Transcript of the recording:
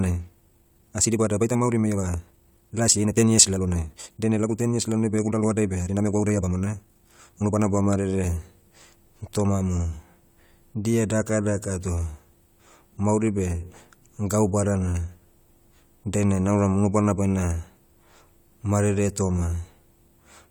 asi dibada baita maurim eieva, lasi heina ten years lalonai. Dainai lagu ten years lalonai beh egu lalohadai beh ari name gwauraia bamona, unubana ba marere, tomamu. Dia daka daka toh, mauri beh, gau badana, dainai nauram nubana baina, marere toma,